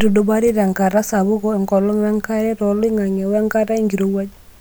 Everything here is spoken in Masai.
Keitudupari tenkata sapuk ekolong wenkare toloing'ang'e wenkata enkirowuaj.